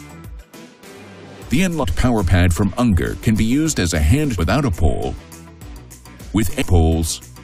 The nLITE power pad from Unger can be used as a hand without a pole, with poles,